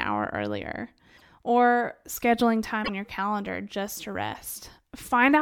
hour earlier or scheduling time on your calendar just to rest. Find